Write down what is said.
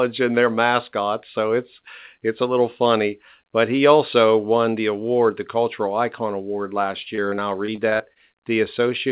and their mascots. So it's it's a little funny. But he also won the award, the Cultural Icon Award last year, and I'll read that. The associate